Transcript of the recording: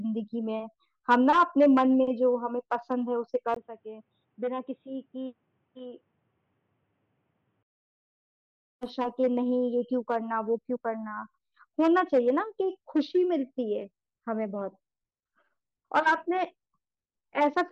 जिंदगी में हम ना अपने मन में जो हमें पसंद है उसे कर सके बिना किसी की की आशा के नहीं ये क्यों करना वो क्यों करना होना चाहिए ना कि खुशी मिलती है हमें बहुत और आपने ऐसा